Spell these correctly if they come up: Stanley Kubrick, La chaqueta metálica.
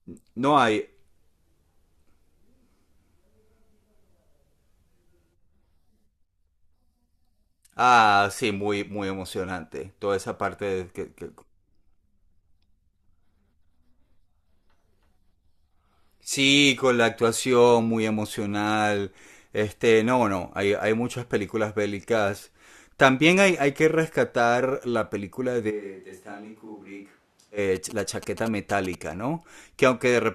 No hay. Ah, sí, muy, muy emocionante. Toda esa parte de que, que- Sí, con la actuación muy emocional. Este, no, no, hay, hay muchas películas bélicas. También hay, hay que rescatar la película de, de Stanley Kubrick, eh, Ch- La chaqueta metálica, ¿no? Que aunque de